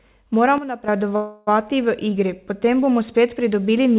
Moramo napredovati v igri, potem bomo spet pridobili